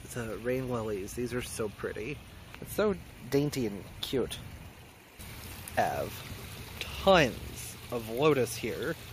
the rain lilies. These are so pretty. It's so dainty and cute. have tons of lotus here,